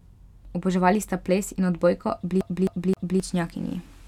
Oboževali sta ples in odbojko, bili odličnjakinji.